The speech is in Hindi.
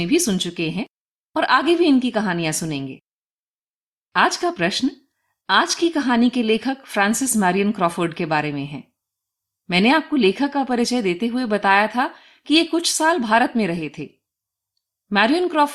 में भी सुन चुके हैं और आगे भी इनकी कहानियां सुनेंगे आज का प्रश्न आज की कहानी के लेखक फ्रांसिस मैरियन क्रॉफोर्ड के बारे में है मैंने आपको लेखक का परिचय देते हुए बताया था कि ये कुछ साल भारत में रहे थे मैरियन क्रॉफोर्ड